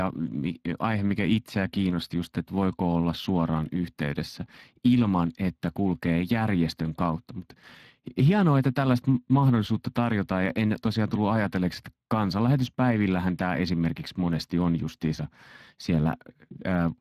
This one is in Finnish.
ja aihe, mikä itseä kiinnosti just, että voiko olla suoraan yhteydessä ilman, että kulkee järjestön kautta. Mutta hienoa, että tällaista mahdollisuutta tarjotaan ja en tosiaan tullut ajatelleeksi, että kansanlähetyspäivillähän tämä esimerkiksi monesti on justiinsa. Siellä